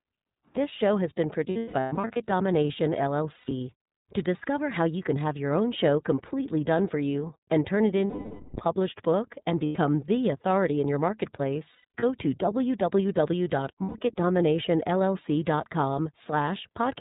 This show has been produced by Market Domination LLC. To discover how you can have your own show completely done for you and turn it into published book and become the authority in your marketplace, go to www.marketdominationllc.com slash